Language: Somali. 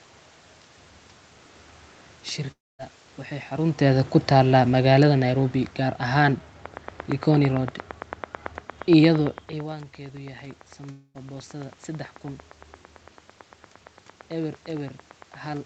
Shirkadda waxay xarunteedu ku taallaa magaalada Nairobi, gaar ahaan 08 Likoni Road, , iyadoo cinwaankeedu yahay Sanduuqa Boostada 30000 – 00100 GPO,